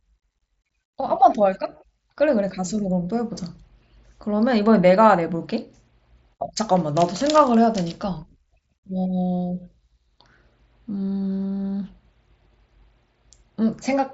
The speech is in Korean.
어, 한 번 더 할까? 그래, 그래. 가수로 그럼 또 해보자. 그러면 이번에 내가 내볼게. 어, 잠깐만. 나도 생각을 해야 되니까. 어, 음, 음,